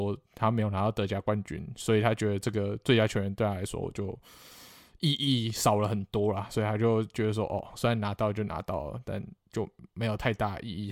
说，他没有拿到德甲冠军，所以他觉得这个最佳球员对他来说就意义少了很多啦，所以他就觉得说，哦，虽然拿到就拿到了，但就没有太大意义，